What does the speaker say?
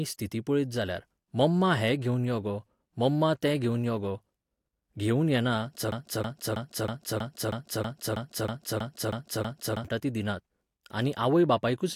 स्थिती पळयत जाल्यार, मम्मा हें घेवन यो गो, मम्मा तें घेवन यो गो. घेवन येना, झक म्हणटा तीं दिनात, आनी आवय बापायकूच